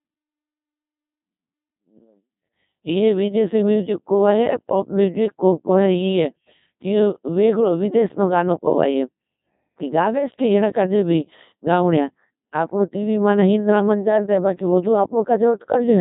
विदेश मीजिक कोई है, पॉप मीजिक कोई है, वेगलो विदेश न गानो कोई है। ती गावेश ती है न कज़े भी गावने है। आपनो टिवी मान, हिंदरा मन जान रहे हैं। बाखि वोधु, आपनो कज़े उठकल नि